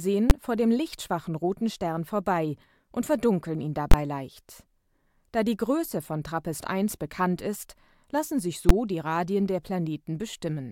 gesehen, vor dem lichtschwachen roten Stern vorbei und verdunkeln ihn dabei leicht. Da die Größe von TRAPPIST 1 bekannt ist, lassen sich so die Radien der Planeten bestimmen.